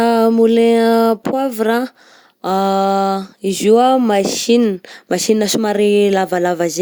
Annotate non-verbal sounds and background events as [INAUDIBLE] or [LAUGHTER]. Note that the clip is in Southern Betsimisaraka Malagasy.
moulin à poivre anh [HESITATION] izy io anh machine, machine somary lavalava